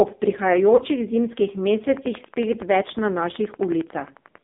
ob prihajajočih zimskih mesecih spet več na naših ulicah.